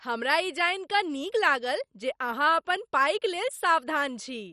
हमरा ई जानि कऽ नीक लागल जे अहाँ अपन पाइक लेल सावधान छी।